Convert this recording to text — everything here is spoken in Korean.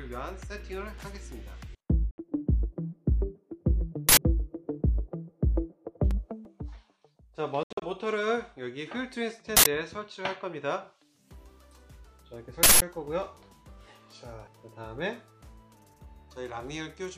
위한 세팅을 하겠습니다 자 먼저 모터를 여기 휠 트윈 스탠드에 설치를 할 겁니다 자 이렇게 설치할 거고요 자, 그 다음에 저희 락링을